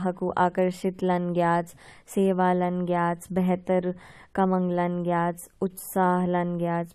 ग्राहकु आकर्षित लान ग्याच, सेवा लान ज्ञाच, बेहतर कामोंग लान ज्ञाच, उत्साह लान ज्ञाच,